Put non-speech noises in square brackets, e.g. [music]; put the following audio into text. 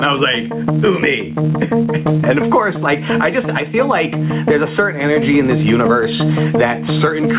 I was like, ooh, me. [laughs] and of course, like, I just, I feel like there's a certain energy in this universe that certain